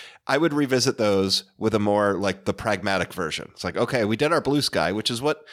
I would revisit those with a more like the pragmatic version. It's like, okay, we did our blue sky, which is what